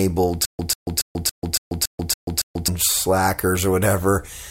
enabled, and slackers or whatever.